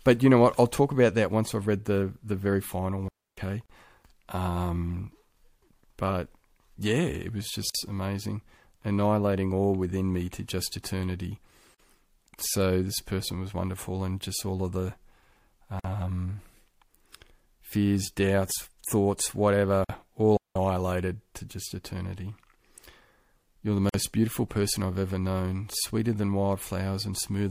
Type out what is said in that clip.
But you know what? I'll talk about that once I've read the, the very final one, okay? Um, but yeah, it was just amazing. Annihilating all within me to just eternity. So this person was wonderful, and just all of the um, fears, doubts, thoughts, whatever, all annihilated to just eternity. You're the most beautiful person I've ever known, sweeter than wildflowers and smoother